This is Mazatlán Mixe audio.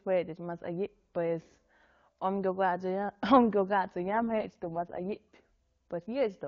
jue ëch mas ëyëpyë pues omyë kyucahë, omyë kukat'sëyam mas ëyëp, pues yë